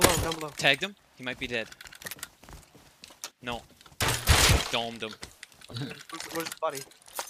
below, down below. Tagged him. He might be dead. No. Domed him. Where's his buddy?